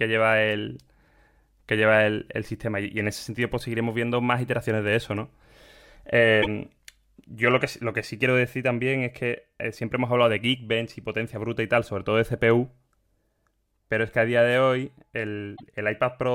que lleva el, que lleva el, sistema. Y, en ese sentido, pues seguiremos viendo más iteraciones de eso, ¿no? Eh, yo lo que, lo que sí quiero decir también es que eh, siempre hemos hablado de Geekbench y potencia bruta y tal, sobre todo de CPU, pero es que a día de hoy, el, iPad Pro